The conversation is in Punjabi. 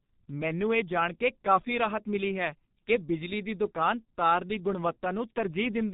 ਮੈਨੂੰ ਇਹ ਜਾਣ ਕੇ ਕਾਫ਼ੀ ਰਾਹਤ ਮਿਲੀ ਹੈ ਕਿ ਬਿਜਲੀ ਦੀ ਦੁਕਾਨ ਤਾਰ ਦੀ ਗੁਣਵੱਤਾ ਨੂੰ ਤਰਜੀਹ ਦਿੰਦੀ